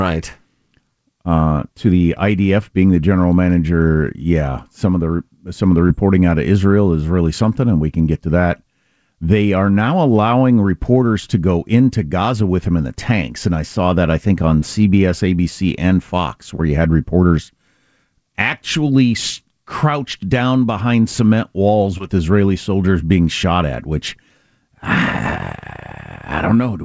Right. Uh, to the IDF being the general manager, yeah, some of the re- some of the reporting out of Israel is really something, and we can get to that. They are now allowing reporters to go into Gaza with him in the tanks, and I saw that I think on CBS, ABC, and Fox, where you had reporters actually crouched down behind cement walls with Israeli soldiers being shot at, which I don't know. Do